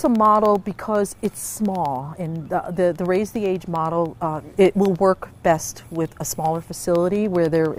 a model because it's small, and the, the, the raise the age model uh, it will work best with a smaller facility where there